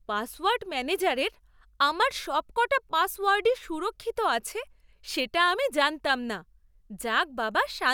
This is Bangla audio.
পাসওয়ার্ড ম্যানেজারের আমার সবক'টা পাসওয়ার্ডই সুরক্ষিত আছে সেটা আমি জানতাম না। যাক বাবা,